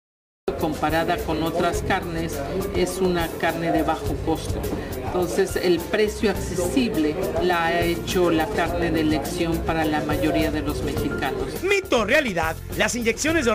comparada con otras carnes es una carne de bajo costo. Entonces el precio accesible la ha hecho la carne de elección para la mayoría de los mexicanos. Mito, realidad, las inyecciones de